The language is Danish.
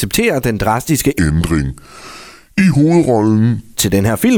acceptere den drastiske ændring. I hovedrollen til den her film,